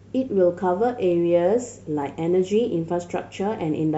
it will cover areas like energy infrastructure and